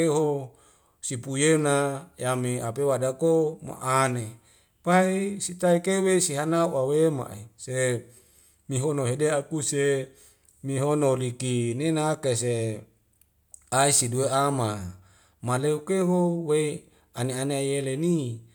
keho sipuyeuna yama ape wadako ma'ane pai sitaik kewe sihana wawe'ma'e se mihono hede akuse mihono liki nenea akaise aisi duwe ama maleo keho wei ane anea yeli ni